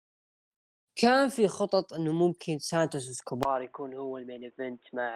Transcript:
كان في خطط انه ممكن سانتوس اسكوبار يكون هو المين ايفنت